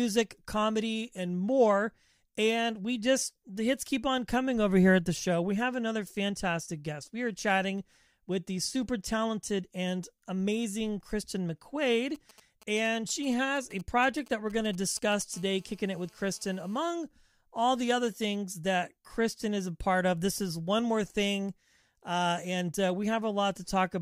music, comedy, and more. And we just, the hits keep on coming over here at the show. We have another fantastic guest. We are chatting with the super talented and amazing Kristin McQuaid. And she has a project that we're going to discuss today, Kicking It with Kristin, among all the other things that Kristin is a part of. This is one more thing. Uh, and uh, we have a lot to talk